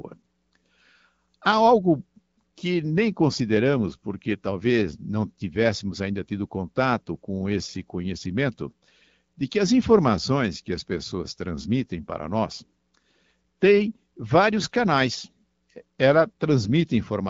Há algo que nem consideramos, porque talvez não tivéssemos ainda tido contato com esse conhecimento, de que as informações que as pessoas transmitem para nós têm vários canais. Ela transmite